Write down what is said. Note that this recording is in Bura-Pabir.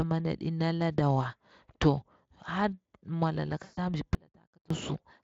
ma dadinaladawa to har mwolalaka tashi kata pila su